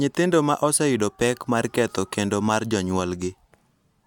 nyithindo ma oseyudo pek mar ketho kend mar jonyuolgi .